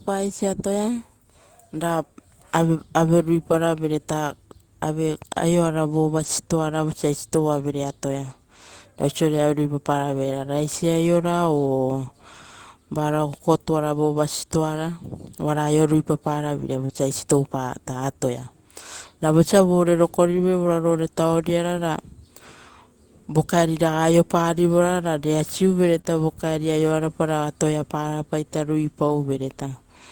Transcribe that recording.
eisi atoia, ra ave ave ruiparavereita ave aioara vova stoara vosa eisi toua vere atoia ra oisove ave rupaparavere ra raisi aiora o varao kokotuara vova stoara oara aio ruipaparaviira vosa esi toupa atoea. Ravosa vore rokorivere vore taonia ra vo aioraga aioparivora ra reasi-uvereita vo kaeri aio arapa ra atoipa rapa ruipau vereita,